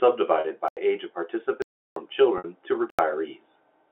subdivided by age of participants, from children to retirees.